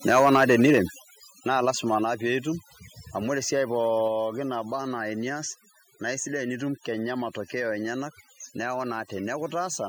Neeku naa tenirem, naa lazima naa pee itum, amu ore esiai pooki naba enaa enias, naa esidai tenitum kenya matokeo enyenak, neeku naa teneeku itaasa,